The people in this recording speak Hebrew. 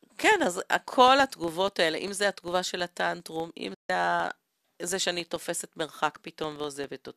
כן, אז כל התגובות האלה, אם זה התגובה של הטנטרום, אם זה שאני תופסת מרחק פתאום ועוזבת